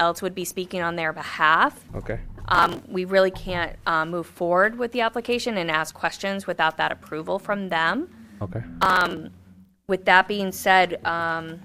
else would be speaking on their behalf, Okay. um, we really can't uh, move forward with the application and ask questions without that approval from them. Okay. Um, with that being said, um,